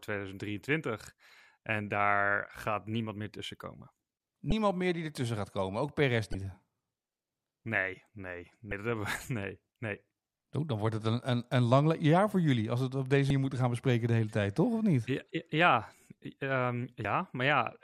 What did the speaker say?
2023. En daar gaat niemand meer tussen komen. er niemand meer die ertussen gaat komen, ook Perez niet. Nee, nee, nee, dat hebben we. Nee, nee. Dan wordt het een, een, een lang jaar voor jullie als we het op deze manier moeten gaan bespreken de hele tijd, toch of niet? Ja, ja, ja. Ehm, maar ja,